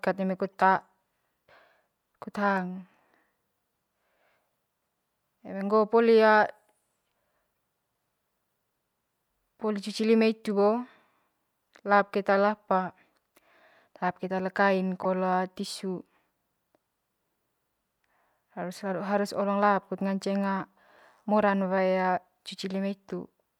eme kut hang hang eme ngo'o poli poli cuci lime hitu bo lap keta le apa lap keta le kain ko le tisu lapn kut ngance a moran wae cuci lime hitu.